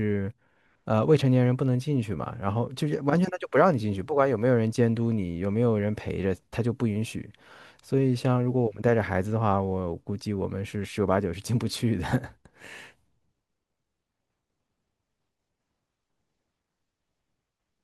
是。呃，未成年人不能进去嘛，然后就是完全他就不让你进去，不管有没有人监督你，有没有人陪着，他就不允许。所以像如果我们带着孩子的话，我估计我们是十有八九是进不去的。